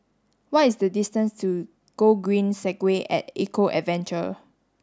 what is the distance to Gogreen Segway at Eco Adventure